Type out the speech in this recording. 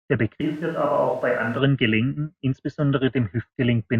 Der Begriff wird aber auch bei anderen Gelenken, insbesondere dem Hüftgelenk,